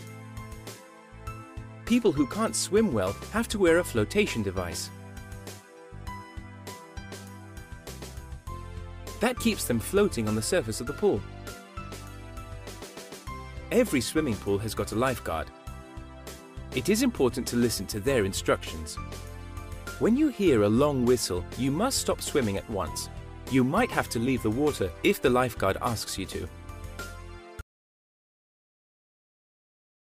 people who can't swim well have to wear a flotation device. That keeps them floating on the surface of the pool. Every swimming pool has got a lifeguard. It is important to listen to their instructions. When you hear a long whistle, you must stop swimming at once. You might have to leave the water if the lifeguard asks you to.